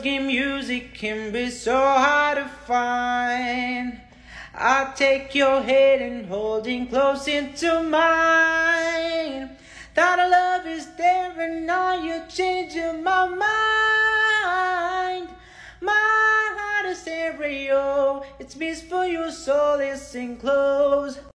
game music can be so hard to find. i take your hand and holding close into mine. That love is there and now you're changing my mind. My heart is stereo, oh. it's beats for your soul, listen close.